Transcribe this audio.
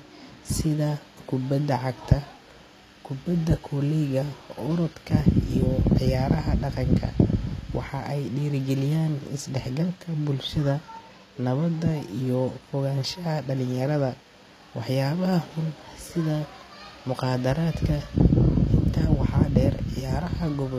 sida kubadda cagta, kubadda kolayga, orodka iyo cayaaraha dhaqanka. Waxa ay dhiirrigeliyaan is dhexgalka bulshada, nabadda, iyo ka fogaanshaha dhalinyarada waxyaabaha xun sida mukhaadaraadka. Intaa waxaa dheer, ciyaaraha